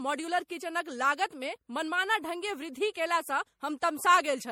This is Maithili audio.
मॉड्यूलर किचनक लागतमे मनमाना ढङ्गे वृद्धि कयलासँ हम तमसा गेल